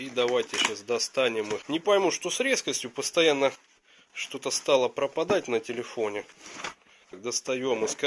И давайте сейчас достанем их. Не пойму, что с резкостью. Постоянно что-то стало пропадать на телефоне. Достаем из